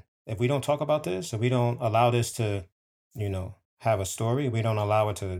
if we don't talk about this, if we don't allow this to, you know, have a story, we don't allow it to